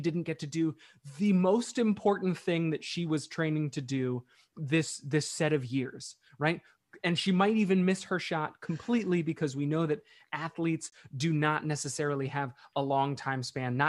didn't get to do the most important thing that she was training to do this this set of years, right? and she might even miss her shot completely because we know that athletes do not necessarily have a long time span. Not